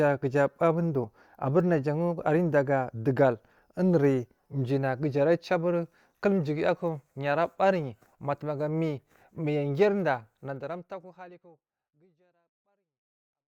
gaja abaridowo aburi najan ara deya ga dugal unuri juyi nag a ra juwu kul juyi guya ku yara bari batumugami maya a giri dana da ara tuwo akowu haliku ga uju ara bariyi aburi